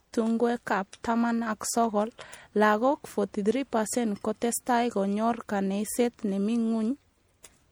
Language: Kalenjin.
tungwek ap taman ak sokol, lagok 43% ko testai konyor kaneiset ne mi nguny